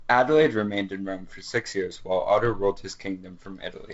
Adelaide remained in Rome for six years while Otto ruled his kingdom from Italy.